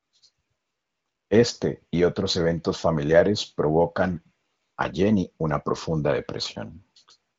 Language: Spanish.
Este y otros eventos familiares provocan a Jenni una profunda depresión.